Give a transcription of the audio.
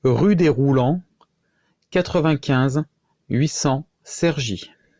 Rue des Roulants, quatre-vingt-quinze, huit cents Cergy